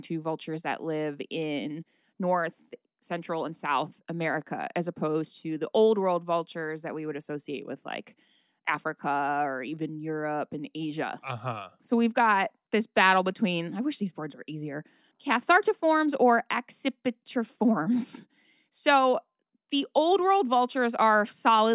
to vultures that live in North, Central, and South America, as opposed to the Old World vultures that we would associate with like Africa or even Europe and Asia. Uh-huh. So, we've got this battle between, I wish these words were easier, cathartiforms or accipitriforms. So, the Old World vultures are solidly